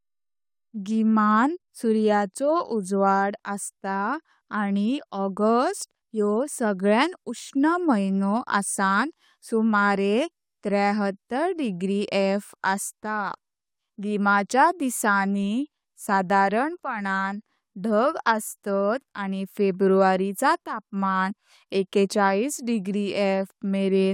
घीमान सूर्याचो उज्वाड असता आनी ऑगस्ट ह्यो सगल्यां उष्ण म्हयणो आस्तान सुमारे त्रेचत्तर फॅरेनहाइट असता। घीमाच्या दिसानी सादरपणां धग असतात आनी फेब्रुवारी चा तापमान एकेचाळीस फॅरेनहाइट मरेन